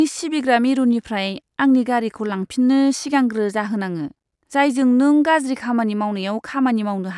सिबिग्रा मिरुनिफ्राय आंनि गारिखौ लांफिननो सिगांग्रो जाहोनाङो, जायजों नों गाज्रि खामानि मावनायाव खामानि मावनो